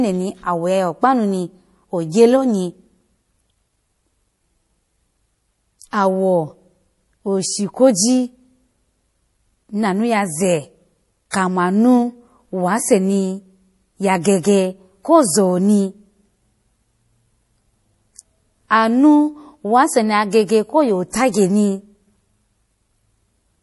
de nowo yawu kpanu ni no gyolo ni, owu oshi koji nanu yaze kamanu wase ni ya gege kho zoni anu wase niyagege koyo tagyani